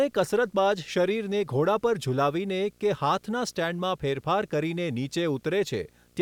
કસરતબાજ શરીરને ઘોડા પર ઝૂલાવીને કે હાથનાં સ્ટૅન્ડમાં ફેરફાર કરીને નીચે ઉતરે છે,